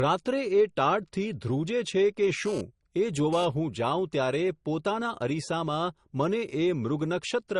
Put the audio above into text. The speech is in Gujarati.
રાત્રે એ ટાઢથી ધ્રૂજે છે કે શું, એ જોવા હું જાઉં ત્યારે પોતાના અરીસામાં મને એ મૃગનક્ષત્ર